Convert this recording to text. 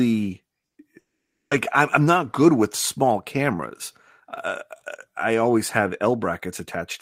really like I'm not good with small cameras. Uh, I always have L brackets attached